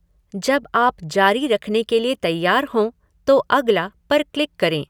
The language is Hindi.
जब आप जारी रखने के लिए तैयार हों तो अगला पर क्लिक करें।